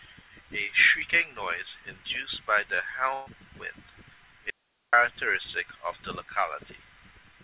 A shrieking noise induced by the Helm Wind is characteristic of the locality.